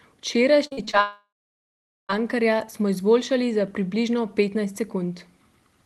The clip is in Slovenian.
Včerajšnji čas Urankarja smo izboljšali za približno petnajst sekund.